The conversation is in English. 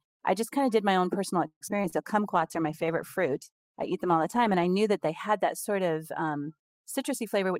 i just kind of did my own personal experience so kumquats are my favorite fruit i eat them all the time and i knew that they had that sort of um, citrusy flavor,